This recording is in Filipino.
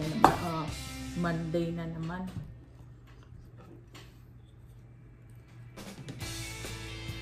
na naman. Uh, Monday na naman.